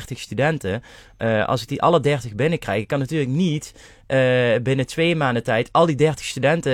30 studenten. als ik die alle 30 binnenkrijg, ik kan natuurlijk niet binnen twee maanden tijd al die 30 studenten